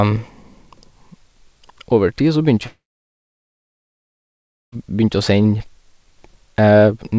over tid så begynte begynte å sende